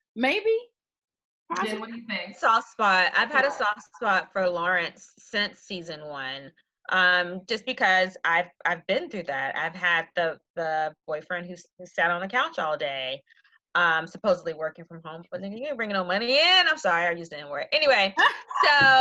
maybe. Jen, what do you think? Soft spot. I've had a soft spot for Lawrence since season one. Um, just because I've I've been through that. I've had the the boyfriend who, who sat on the couch all day, um, supposedly working from home, but then you ain't bringing no money in. I'm sorry, I used the N word. Anyway, so,